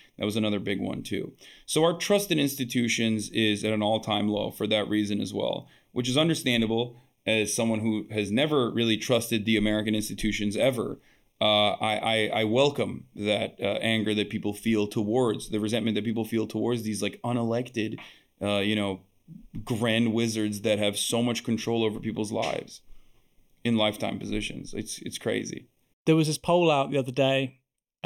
That was another big one, too. So our trust in institutions is at an all time low for that reason as well, which is understandable as someone who has never really trusted the American institutions ever. Uh, I, I, I, welcome that uh, anger that people feel towards the resentment that people feel towards these like unelected, uh, you know, grand wizards that have so much control over people's lives in lifetime positions. It's it's crazy. There was this poll out the other day.